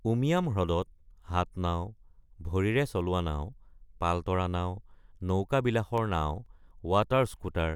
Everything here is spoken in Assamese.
উমিয়াম হ্ৰদত হাত নাও, ভৰিৰে চলোৱা নাও, পাল তৰা নাও, নৌকাবিলাসৰ নাও, ৱাটাৰ স্কুটাৰ,